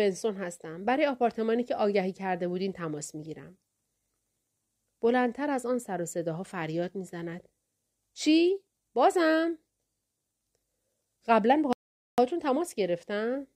کلوبنسون هستم برای آپارتمانی که آگهی کرده بودین تماس می گیرم. بلندتر از آن سر و صداها فریاد می زند. چی؟ بازم؟ قبلا باهاتون تماس گرفتم؟